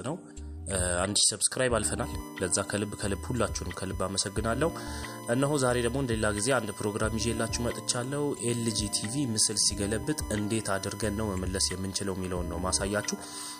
ነው። አንድ ሺ ሰብስክራይብ አልፈናል። ለዛ ከልብ ከልብ ሁላችሁንም ከልብ አመሰግናለሁ። እነሆ ዛሬ ደግሞ እንደሌላ ጊዜ አንድ ፕሮግራም ይዤላችሁ መጥቻለሁ። ኤልጂ ቲቪ ምስል ሲገለብጥ እንዴት አድርገን ነው መመለስ የምንችለው የሚለውን ነው ማሳያችሁ።